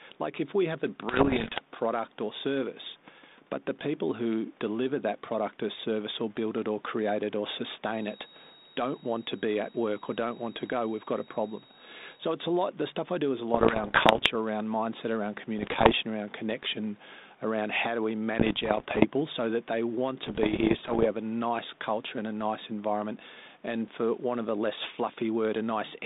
Like, if we have a brilliant product or service, but the people who deliver that product or service or build it or create it or sustain it don't want to be at work or don't want to go, we've got a problem. So it's a lot, the stuff I do is a lot around culture, around mindset, around communication, around connection, around how do we manage our people so that they want to be here, so we have a nice culture and a nice environment, and for want of a less fluffy word, a nice